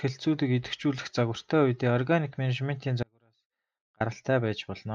хэлтсүүдийг идэвхжүүлэх загвартай үедээ органик менежментийн гаралтай байж болно.